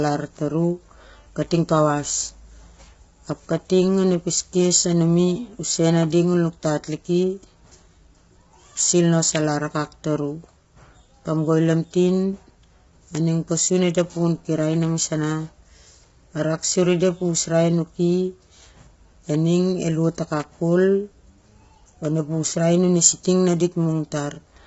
alar u kating kawas, ap kating onep kes kes numi i sen ading i nos alar liki kamgoi lamtin a ning pas u on i dah a pukun kirai na misana i da ep usrai a nuki ading el wot akak kol onep usrai nun e sitning na dit mung tar